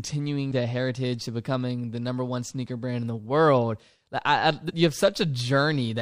continuing the heritage to becoming the number one sneaker brand in the world, I, you have such a journey that